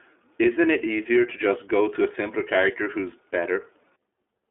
isn't it easier to just go to a simpler character who's better?